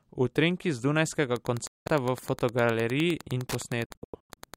Utrinki z dunajskega koncerta v fotogaleriji in posnetku!